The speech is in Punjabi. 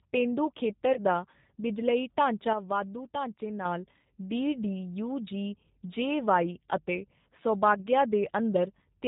ਪੇਂਡੂ ਖੇਤਰ ਦਾ ਬਿਜਲਈ ਢਾਂਚਾ ਵਾਧੂ ਢਾਂਚੇ ਨਾਲ, ਡੀਡੀਯੂਜੀਜੇਵਾਏਅਤੇ ਸੌਭਾਗਯਾ ਦੇ ਅੰਦਰ